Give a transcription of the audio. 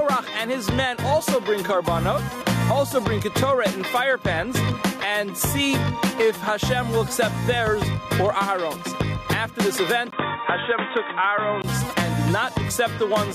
Korach and his men also bring Karbanot, also bring Ketoret and fire pans, and see if Hashem will accept theirs or Aaron's. After this event, Hashem took Aaron's and did not accept the ones